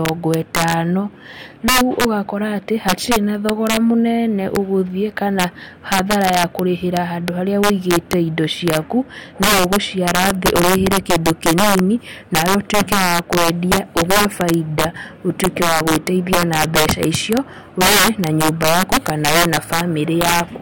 mĩrongo ĩtano. Rĩu ũgakora atĩ hatirĩ na thogora mũnene ũgũthiĩ, kana hathara ya kũrĩhĩra handũ harĩa ũigĩte indo ciaku, no ũgũciara thĩ ũrĩhĩre kĩndũ kĩnini, nawe ũtuĩke wa kwendia, ũgĩe bainda ũtuĩke wa gwĩteithia na mbeca icio we na nyũmba yaku kana we na bamĩrĩ yaku.